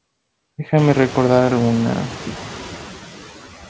Déjame recordar una.